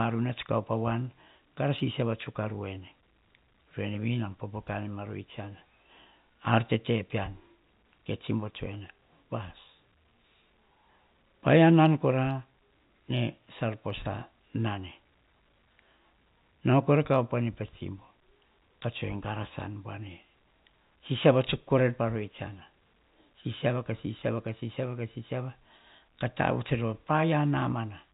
rasasama ruene vii. Nan popoka nom arde tsiana ar tete pean, ke tsibo tsoe ene oh nan kora. Ne sal posa nane nauo kora kah gene tsibo. Gara san buane sisiva tsuk korail pah roetsiana sisiva-ka sisina-ka sisiva. Kah tavuts er pah paia namana